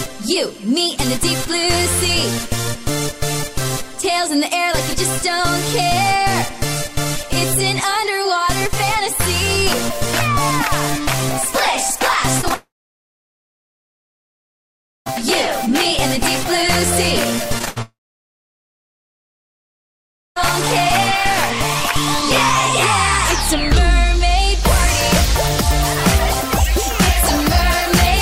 You, me, and the deep blue sea. Tails in the air like you just don't care. It's an underwater fantasy. Yeah! Splash, splash, the You, me, and the deep blue sea. don't care. Yeah, yeah! It's a